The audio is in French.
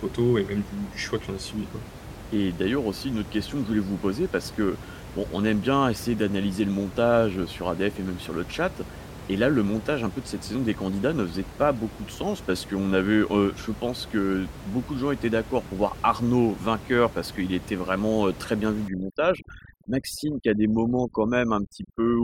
poteaux et même du, du choix qui en a suivi. Quoi. Et d'ailleurs aussi une autre question que je voulais vous poser parce que bon, on aime bien essayer d'analyser le montage sur ADF et même sur le chat. Et là, le montage un peu de cette saison des candidats ne faisait pas beaucoup de sens parce qu'on avait, euh, je pense que beaucoup de gens étaient d'accord pour voir Arnaud vainqueur parce qu'il était vraiment euh, très bien vu du montage. Maxine qui a des moments quand même un petit peu